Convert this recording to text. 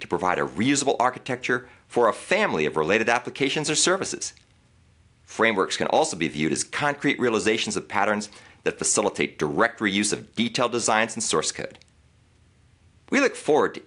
to provide a reusable architecture for a family of related applications or services. Frameworks can also be viewed as concrete realizations of patterns that facilitate direct reuse of detailed designs and source code. We look forward to